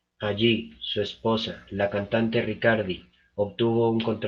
Allí, su esposa, la cantante Riccardi, obtuvo un contrato